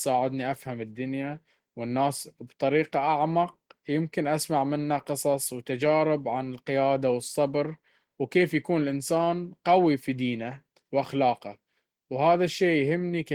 تساعدني أفهم الدنيا والناس بطريقة أعمق. يمكن أسمع منه قصص وتجارب عن القيادة والصبر وكيف يكون الإنسان قوي في دينه وأخلاقه، وهذا الشي يهمني